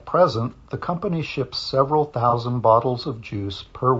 present, the company ships several thousand bottles of juice per